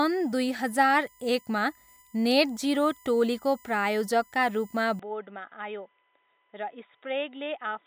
दुई हजार एकमा, नेटजिरो टोलीको प्रायोजकका रूपमा बोर्डमा आयो, र स्प्रेगले आफ्नो